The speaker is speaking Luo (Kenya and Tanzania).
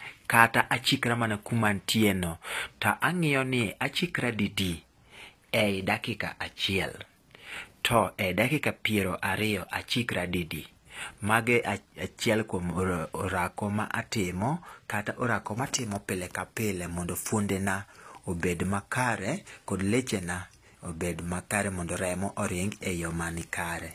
kata chikra mana kuma ntie no tang'iyo ni achikra didi e dakika chiel to ,e dakika piero ariyo achikra didi. Mage achie achiel kuom orako ma atimo kata orako matimo pile ka pile mondo fuonde na obed makare kod leche na obed makare mondo remo oring' e yoo mani kare.